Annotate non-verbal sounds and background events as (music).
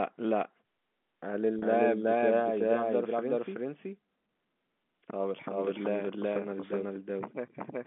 لا هل اللاعب بتاعي بيلعب دوري فرنسي طب الحمد لله وصلنا للدوري (laughs)